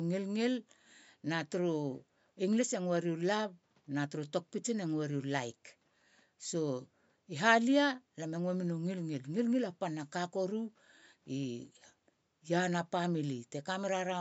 ngilngil na turu inglis e ngoeri u lav, na turu tokpigin e ngoeri u laik. So i halia lame ngoemen u ngilngil. Ngilngil, a panaka koru iahana pamili. Te ka nerara